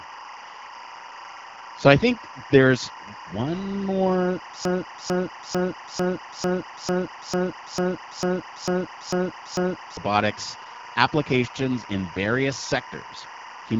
So I think there's one more set robotics applications in various sectors, human